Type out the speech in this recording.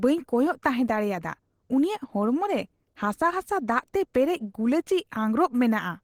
ᱵᱟᱹᱧ ᱠᱚᱭᱚᱜ ᱛᱟᱦᱮᱸ ᱫᱟᱲᱮᱭᱟᱫᱟ ᱾ ᱩᱱᱤᱭᱟᱜ ᱦᱚᱲᱢᱚ ᱨᱮ ᱦᱟᱥᱟ ᱦᱟᱥᱟ ᱫᱟᱜᱛᱮ ᱯᱮᱨᱮᱡ ᱜᱩᱞᱟᱹᱪᱤ ᱟᱸᱜᱨᱚᱯ ᱢᱮᱱᱟᱜᱼᱟ ᱾